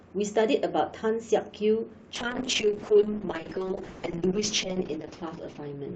we studied about Tan Siak Kew Chan Chew Koon Michael and Louis Chen in the class assignment